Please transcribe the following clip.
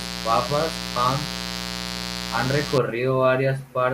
papas han recorrido varias